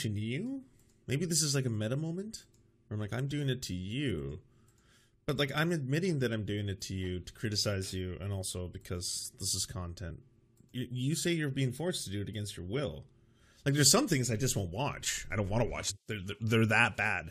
you. Maybe this is like a meta moment where I'm like, I'm doing it to you. But like, I'm admitting that I'm doing it to you to criticize you and also because this is content. You, you say you're being forced to do it against your will. Like, there's some things I just won't watch. I don't want to watch They're, they're, they're that bad.